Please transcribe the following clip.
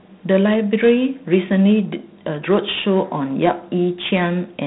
the library recently did a roadshow on Yap Ee Chian